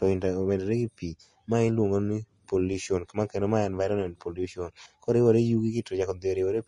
omedore gi pi, ma iluiongo ni pollution kendo mae environment pollution koriwore gi yugigi to chak odhi oriwore gi